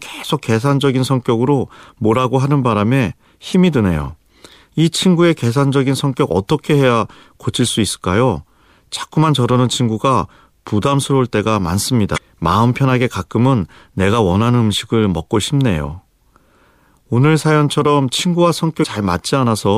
계속 계산적인 성격으로 뭐라고 하는 바람에 힘이 드네요. 이 친구의 계산적인 성격 어떻게 해야 고칠 수 있을까요? 자꾸만 저러는 친구가 부담스러울 때가 많습니다. 마음 편하게 가끔은 내가 원하는 음식을 먹고 싶네요. 오늘 사연처럼 친구와 성격이 잘 맞지 않아서